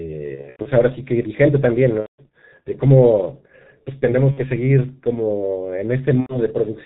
eh, pues ahora sí que vigente también, ¿no? De cómo, pues tenemos que seguir como en este modo de producción